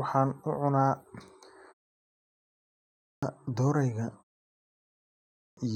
waxan u cuna, doreyda,